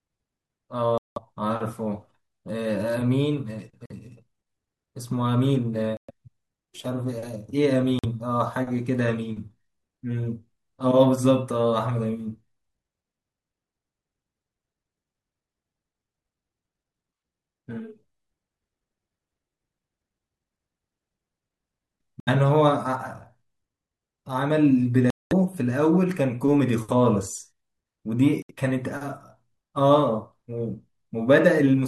آه، عارفه آه، أمين آه، آه، اسمه أمين آه، مش عارف ايه إيه امين اه حاجه كده امين مم. اه آه، بالظبط اه احمد امين مم. مع ان هو ع- عمل بلاتو في الاول كان كوميدي خالص ودي كانت اه آه. مم. وبدأ